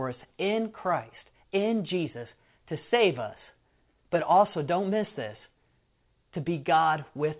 us in Christ, in Jesus, to save us. But also, don't miss this, to be God with